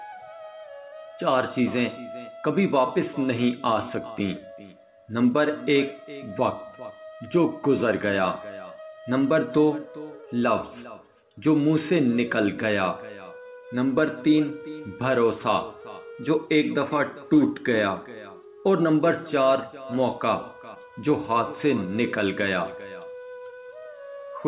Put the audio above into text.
چار چیزیں کبھی واپس نہیں آ سکتی نمبر ایک وقت جو گزر گیا نمبر دو لفظ جو منہ سے نکل گیا نمبر تین بھروسہ جو ایک دفعہ ٹوٹ گیا اور نمبر چار موقع جو ہاتھ سے نکل گیا